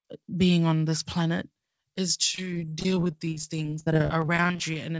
being on this planet is to deal with these things that are around you and